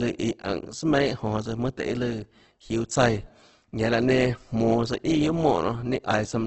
lùã iã ùnhå sùà meinhâ jonå tsøã lùã mønâ tøhê lùã jiuå tsaíã ñanå laã nenã jmonå tsøã ià guiohà monê nonê ninâ aiå tsøã